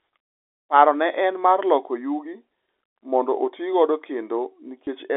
Paro ne en mar loko yugi mondo otigodo kendo nikech